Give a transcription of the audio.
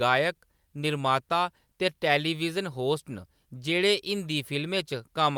गायक, निर्माता ते टेलीविजन होस्ट न जेह्‌‌ड़े हिंदी फिल्में च कम्म